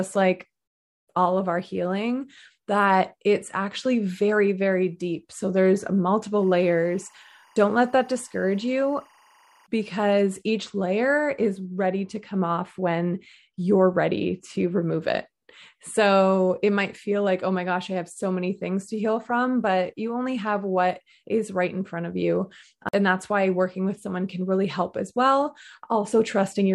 like all of our healing, that it's actually very, very deep. So there's multiple layers. Don't let that discourage you because each layer is ready to come off when you're ready to remove it. So it might feel like, oh my gosh, I have so many things to heal from, but you only have what is right in front of you. And that's why working with someone can really help as well. Also, trusting your